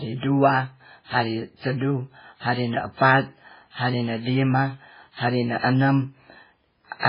dua hari tedu hari depat hari ne lima hari ne enem